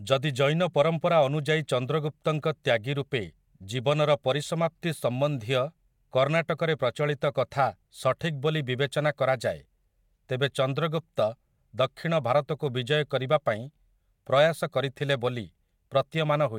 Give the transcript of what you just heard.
ଯଦି ଜୈନ ପରମ୍ପରା ଅନୁଯାୟୀ ଚନ୍ଦ୍ରଗୁପ୍ତଙ୍କ ତ୍ୟାଗୀ ରୂପେ ଜୀବନର ପରିସମାପ୍ତି ସମ୍ବନ୍ଧୀୟ କର୍ଣ୍ଣାକଟରେ ପ୍ରଚଳିତ କଥା ସଠିକ୍ ବୋଲି ବିବେଚନା କରାଯାଏ, ତେବେ ଚନ୍ଦ୍ରଗୁପ୍ତ ଦକ୍ଷିଣ ଭାରତକୁ ବିଜୟ କରିବା ପାଇଁ ପ୍ରୟାସ କରିଥିଲେ ବୋଲି ପ୍ରତୀୟମାନ